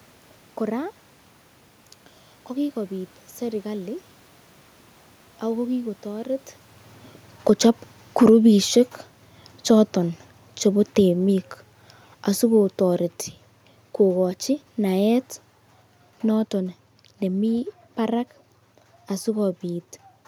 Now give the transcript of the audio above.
Kora ko kigobit serkalit ago kigotoret kochob kurubisiek choton chebo temik asikotoreti kogochi naet noton ne mi barak asikobit